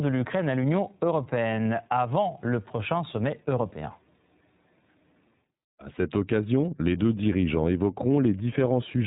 de l'Ukraine à l'Union européenne avant le prochain sommet européen. À cette occasion, les deux dirigeants évoqueront les différents sujets